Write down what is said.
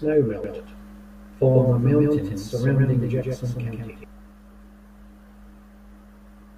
snow melt form the mountains surrounding Jackson County.